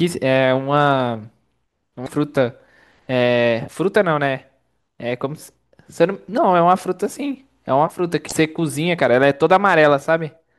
é uma, uma fruta. É, fruta não, né? É como se. se eu não, não, é uma fruta sim. É uma fruta que você cozinha, cara. Ela é toda amarela, sabe?